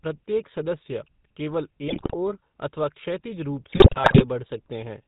प्रत्येक सदस्य केवल एक ओर अथवा क्षैतिज रूप से आगे बढ़ सकते हैं।